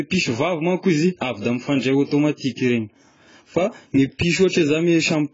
piso vavy manko izy avy da mifandray ôtômatiky regny, fa ny piso ohatry izagny samy